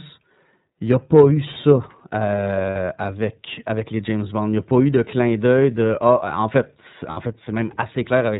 il n'y a pas eu ça euh, avec, avec les James Bond. Il n'y a pas eu de clin d'œil de. Ah, en fait, fait c'est même assez clair avec